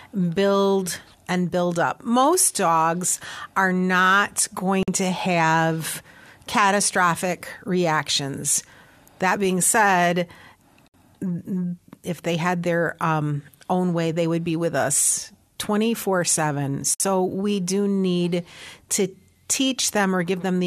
build and build up. Most dogs are not going to have catastrophic reactions. That being said, if they had their um, own way, they would be with us 24 7. So we do need to teach them or give them the